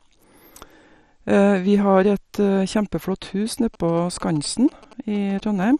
Vi har et kjempeflott hus nedpå Skansen i Trondheim.